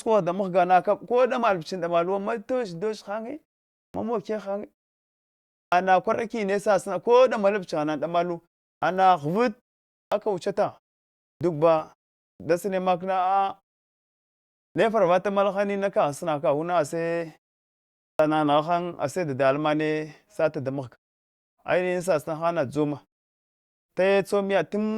shikwedach danghga ko damala buch damaluwa matozhin ndosh haunye mamog kegh hanaye ama kwarakina basina han kona damal buch gjana damalu ana ghvat kana wueheta duba da sina maka ma a nefaravata malahanya ina asa nan nghahan dada almanne sata damghga e sasana han nadsoma taya tsommi yada timmaya